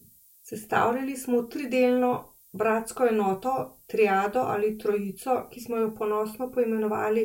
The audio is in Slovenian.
Sestavljali smo tridelno bratsko enoto, triado ali trojico, ki smo jo ponosno poimenovali